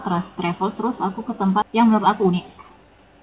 tra- travel terus aku ke tempat yang menurut aku unik.